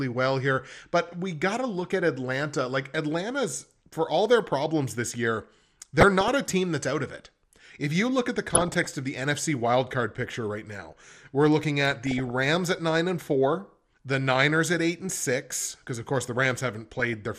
well here. But we got to look at Atlanta. Like, Atlanta's, for all their problems this year, they're not a team that's out of it. If you look at the context of the NFC wildcard picture right now, we're looking at the Rams at 9 and 4, the Niners at 8 and 6, because of course the Rams haven't played their